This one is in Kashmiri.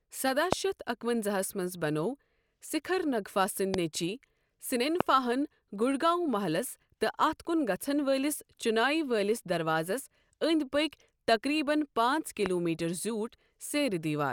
سداہ شتھ اَکہٕ ونزاہَس مَنٛز بنوو سکھرنگفا سٕنٛدۍ نیچی سنینفاہَن گڑھ گاؤں محلس تہٕ اتھ کُن گژھن وٲلِس چٗنایہِ والِس دروازس أنٛدۍ پٔکۍ تقریباً پانٛژ کلومیٹر زیوُٹھ سیرِ دیوار